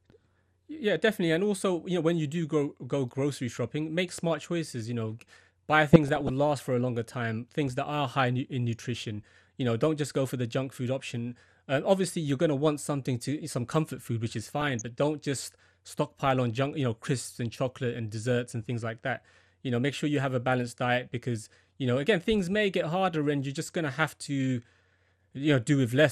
Yeah, definitely. And also, you know, when you do go go grocery shopping, make smart choices. You know, buy things that will last for a longer time, things that are high in, nutrition. You know, don't just go for the junk food option. Uh, obviously, you're going to want something to some comfort food, which is fine, but don't just stockpile on junk. You know, crisps and chocolate and desserts and things like that you know make sure you have a balanced diet because you know again things may get harder and you're just gonna have to you know do with